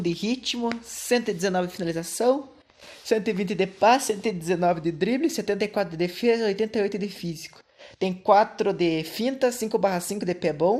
de ritmo, 119 de finalização, 120 de passe, 119 de drible, 74 de defesa, 88 de físico. Tem 4 de finta, 5/5 de pé bom.